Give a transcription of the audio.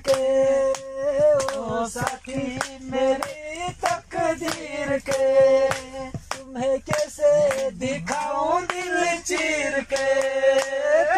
के ओ सखी मेरी तकदीर के तुम्हें कैसे दिखा